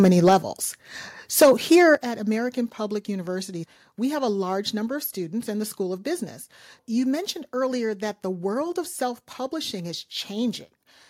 many levels. So, here at American Public University, we have a large number of students in the School of Business. You mentioned earlier that the world of self publishing is changing.